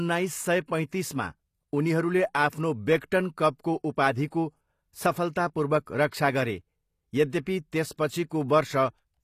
उन्नाइस सय पैँतिसमा उनीहरूले आफ्नो बेग्टन कपको उपाधिको सफलतापूर्वक रक्षा गरे, यद्यपि त्यसपछिको वर्ष